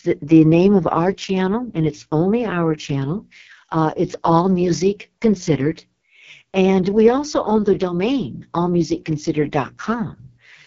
the, the, name of our channel, and it's only our channel. Uh, it's all music considered. And we also own the domain, allmusicconsidered.com.